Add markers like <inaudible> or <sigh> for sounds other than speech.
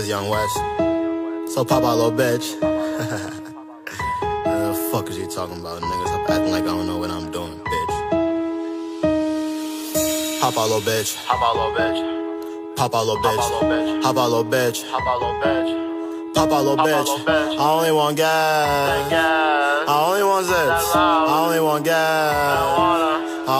is Young Wes. So pop out, little bitch. <laughs> What the fuck is you talking about, niggas? I'm acting like I don't know what I'm doing, bitch. Pop out, little bitch. Pop out, little bitch. Pop out, little bitch. Pop out, little bitch. Pop out, little bitch. Pop out, little bitch. I only want gas. I only want zips. I only want gas. I